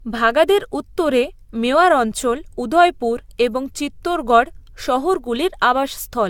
ভাগাদের উত্তরে মেওয়ার অঞ্চল, উদয়পুর এবং চিত্তৌড়গড় শহরগুলির আবাস স্থল।